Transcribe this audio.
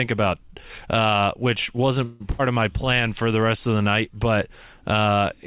about, uh, which wasn't part of my plan for the rest of the night. But uh,